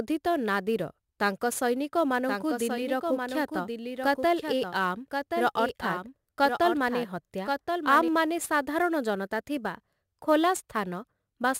କ୍ରୋଧିତ ନାଦିର, ତାଙ୍କ ସୈନିକମାନଙ୍କୁ ଦିଲ୍ଲୀର କୁଖ୍ୟାତ 'କତ୍‌ଲଏଆମ୍‌' ର ଅର୍ଥାତ୍‌ " 'କତ୍‌ଲ' ମାନେ ହତ୍ୟା, 'ଆମ୍' ମାନେ ସାଧାରଣ ଜନତା ଥିବା ଖୋଲା ସ୍ଥାନ ବା